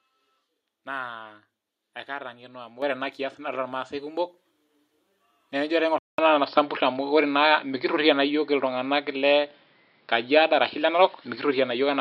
naa ekaata engeno amu ore ena kias naa ilmaasai kumok naa tenijo aingur iltunganak ore isambur naa mikirhorhiana naa yiok iltunganak le Kajiado ashu Narok enaa